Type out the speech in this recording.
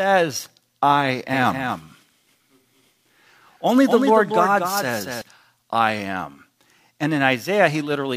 says, I am? Only the Lord God says, I am. And in Isaiah, he literally